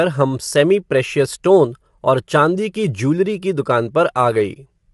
हम semi precious stone, और चांदी की ज्यूलरी की दुकान पर आ गई